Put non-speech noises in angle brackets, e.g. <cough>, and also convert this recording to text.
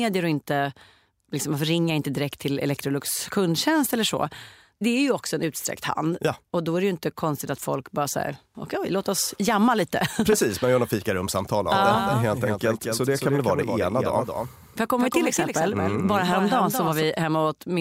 medier och inte, liksom, varför ringer inte direkt till Electrolux kundtjänst eller så? Det är ju också en utsträckt hand. Ja. Och då är det ju inte konstigt att folk bara säger, okej, okay, låt oss jamma lite. Precis, man gör något fikarumssamtal av <laughs> ja. det helt enkelt. Så det kan väl vara det ena då. För jag kommer till exempel, mm. bara häromdagen så var vi hemma och åt